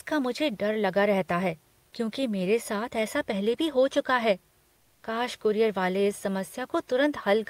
इसका मुझे डर लगा रहता है क्योंकि मेरे साथ ऐसा पहले भी हो चुका है, काश कूरियर वाले इस समस्या को तुरंत हल